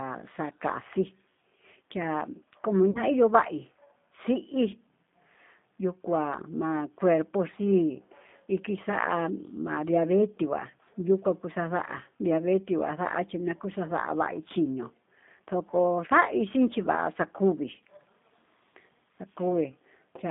xakaxí ya'a monraí nova'í xi'í yo kuá ma'a cerpo xi'í ikixa'a ma'a diaveti va'á, yukua kuxada'a yaveti vanda chinakuxa nda'a vaí chiño'o xokoxaí chinchi va'a xakuuvi xakuuvi